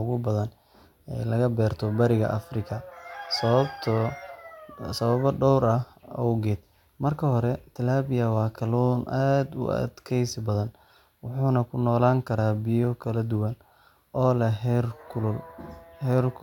ugu badan ee laga beerto Bariga Afrika sababo dhowr ah awgood. Marka hore, Tilapiyada waa kalluun aad u adkaysi badan, wuxuu ku noolaan karaa biyo kala duwan oo leh heerkul